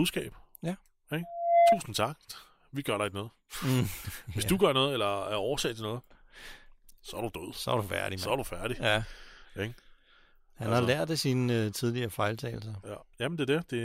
budskab. Ja. Ikke? Tusind tak. Vi gør dig ikke noget. Mm, ja. Hvis du gør noget, eller er årsag til noget, så er du død. Så er du færdig, mand. Så er du færdig. Ja. Ikke? Han altså, har lært af sine øh, tidligere fejltagelser. Ja, jamen det er det. det